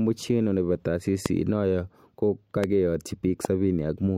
muchinu nebo taasiisi inoyo ko kakeyatyi biik sabini ak muut